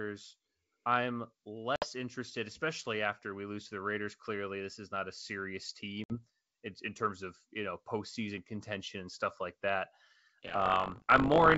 I'm less interested, especially after we lose to the Raiders. Clearly, this is not a serious team in, in terms of you know postseason contention and stuff like that. Yeah. Um, I'm more